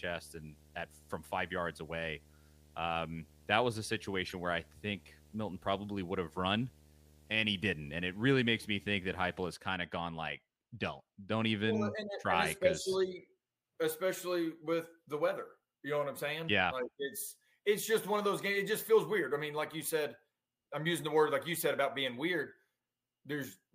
chest and at from five yards away. Um, that was a situation where I think Milton probably would have run and he didn't. And it really makes me think that Heupel has kind of gone like, don't, don't even well, and, try, and especially, especially with the weather. You know what I'm saying? Yeah, like it's it's just one of those games. It just feels weird. I mean, like you said, I'm using the word like you said about being weird. There's